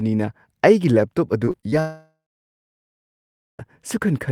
ꯀꯝꯄꯅꯤꯅ ꯑꯩꯒꯤ ꯂꯦꯞꯇꯣꯞ ꯑꯗꯨ ꯌꯥꯝꯅ ꯁꯨꯛꯈꯟ